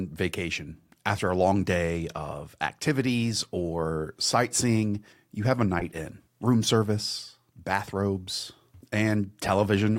vacation after a long day of activities or sightseeing? You have a night in, room service, bathrobes, and television